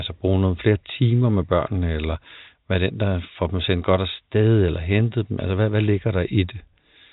Altså bruge nogle flere timer med børnene, eller hvad er den, der får dem sendt godt afsted, eller hentet dem? Altså hvad, hvad ligger der i det,